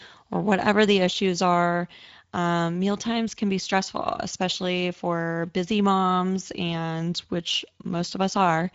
or whatever the issues are. Um, meal times can be stressful, especially for busy moms, and which most of us are.